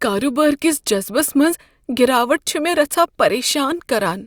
کارٕبار کس جذبس منٛز گراوٹ چھ مےٚ رژھاہ پریشان کران۔